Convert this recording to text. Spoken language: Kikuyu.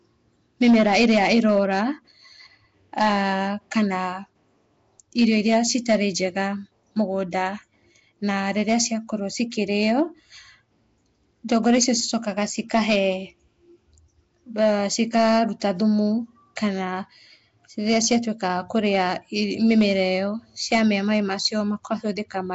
mĩmera ĩrĩa irora, kana irio iria citarĩ njega mũgũnda na rĩrĩa ciakorwo cĩkĩrĩo, ndũngũrũ icokaga cikahe cikaruta thumu kana rĩrĩa ciatwĩka kũrĩa mĩmera iyo ciamĩa mai macio makahũthĩka